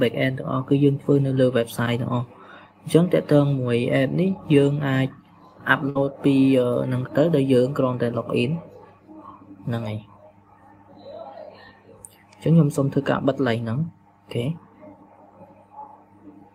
back end ទាំងអស់គឺយើងធ្វើនៅលើ website ទាំងអស់អញ្ចឹងតើតើមួយ app នេះយើងអាច upload ពីនឹងទៅដល់យើងគ្រាន់តែ login ហ្នឹងហើយអញ្ចឹងខ្ញុំសូមធ្វើការបិទលេខហ្នឹង